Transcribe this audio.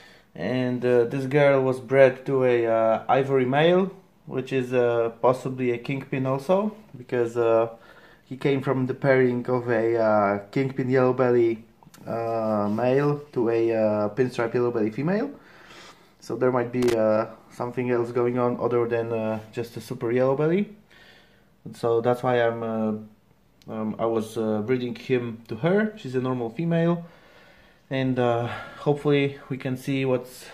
And uh, this girl was bred to a uh, ivory male, which is uh, possibly a kingpin also, because uh, he came from the pairing of a uh, kingpin yellow belly male to a pinstripe yellow belly female. So there might be uh, something else going on other than uh, just a super yellow belly. So that's why I'm uh, um, I was uh, breeding him to her. She's a normal female, and uh, hopefully we can see what's